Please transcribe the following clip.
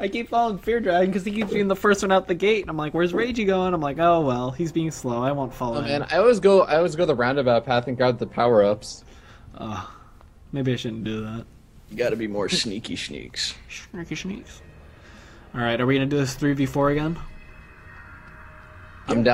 I keep following Fear Dragon because he keeps being the first one out the gate, and I'm like, "Where's Ragey going?" I'm like, "Oh well, he's being slow. I won't follow oh, him." Man, I always go, I always go the roundabout path and grab the power ups. Uh, maybe I shouldn't do that. You got to be more sneaky sneaks. Sneaky sneaks. Alright, are we going to do this 3v4 again? I'm